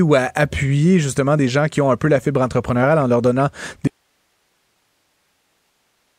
ou à appuyer justement des gens qui ont un peu la fibre entrepreneuriale en leur donnant des évidemment,